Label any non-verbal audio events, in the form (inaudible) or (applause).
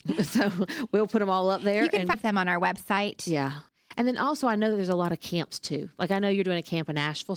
(laughs) So we'll put them all up there. You can find of them on our website. Yeah. And then also, I know that there's a lot of camps too. Like I know you're doing a camp in Asheville